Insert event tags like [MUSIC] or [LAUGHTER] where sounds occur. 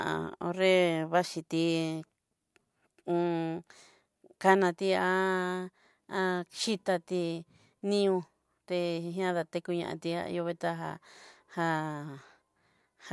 ho'nre vaxhiti ón kanatí [HESITATION] yitati ni'ó té ñada tekuñá te yovetajá já